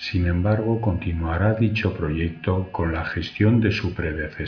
Sin embargo, continuará dicho proyecto con la gestión de su predecesor.